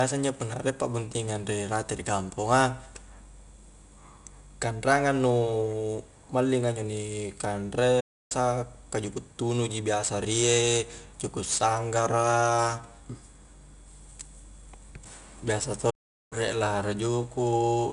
Biasa njo punna riek pa buntingang ri rete ri kamponga kanreangang nu mallinga injo ni kanre biasa ka juku tunu ji biasa riek, juku' sanggara biasa todo' riek lahara juku',